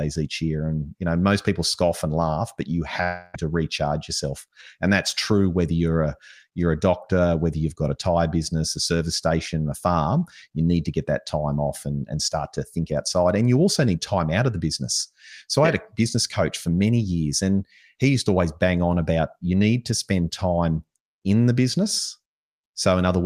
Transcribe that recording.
each year. And, you know, most people scoff and laugh, but you have to recharge yourself. And that's true whether you're a, you're a doctor, whether you've got a tire business, a service station, a farm, you need to get that time off and, and start to think outside. And you also need time out of the business. So yeah. I had a business coach for many years, and he used to always bang on about you need to spend time in the business. So, in other